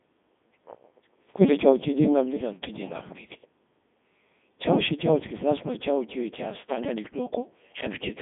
kwete chao chijenga mlilata tejenga mbili chaoshi chao chikivu lazima chao chiwe cha standi dikloko shandu chie